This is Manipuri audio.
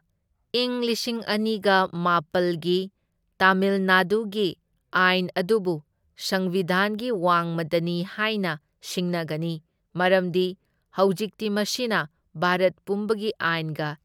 ꯏꯪ ꯂꯤꯁꯤꯡ ꯑꯅꯤꯒ ꯃꯥꯄꯜꯒꯤ ꯇꯥꯃꯤꯜ ꯅꯥꯗꯨꯒꯤ ꯑꯥꯏꯟ ꯑꯗꯨꯕꯨ ꯁꯝꯕꯤꯙꯥꯟꯒꯤ ꯋꯥꯡꯃꯗꯅꯤ ꯍꯥꯢꯅ ꯁꯤꯡꯅꯒꯅꯤ, ꯃꯔꯝꯗꯤ ꯍꯧꯖꯤꯛꯇꯤ ꯃꯁꯤꯅ ꯚꯥꯔꯠ ꯄꯨꯝꯕꯒꯤ ꯑꯥꯏꯟꯒ